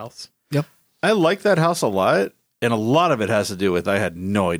house. Yep, I like that house a lot and a lot of it has to do with I had no